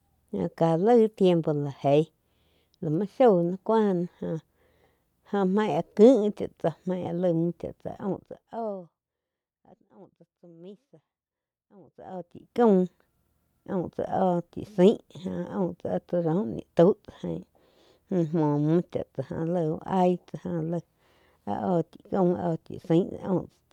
Ká laig tiempo la jeig lá muo shoi ná cuáin nah joh máig áh kih tsá sáh maig áh laig mu chá tsá aum tsá óh áh aum tsá tsa misa aum tsá óh chí caum, aum tsá óh chí zain jo aum tsá áh raum ni tau tsá jain. Jó muo múh chá tsá jó laig úh áig tsá jó lai áh óh chi caum áh oh chí zain aúm